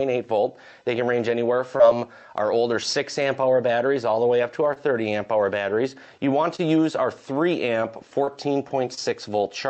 volt, they can range anywhere from our older 6 amp hour batteries all the way up to our 30 amp hour batteries. You want to use our 3 amp 14.6 volt